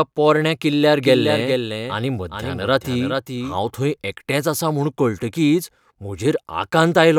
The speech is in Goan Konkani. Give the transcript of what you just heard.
पोरण्या किल्ल्यार गेल्लें आनी मध्यान रातीं हांव थंय एकटेंच आसां म्हूण कळटकीच म्हजेर आकांत आयलो.